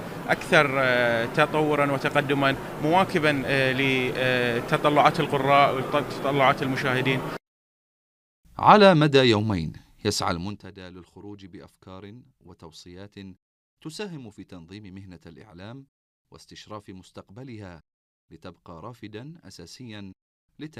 أكثر تطورا وتقدما مواكبا لتطلعات القراء وتطلعات المشاهدين على مدى يومين يسعى المنتدى للخروج بافكار وتوصيات تساهم في تنظيم مهنه الاعلام واستشراف مستقبلها لتبقى رافدا اساسيا